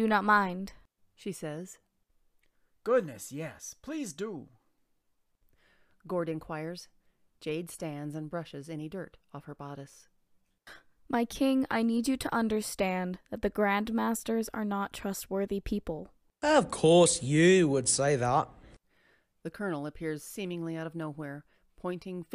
not mind, she says. Goodness, yes, please do. Gord inquires, Jade stands and brushes any dirt off her bodice. My king, I need you to understand that the Grand Masters are not trustworthy people. Of course you would say that. The colonel appears seemingly out of nowhere, pointing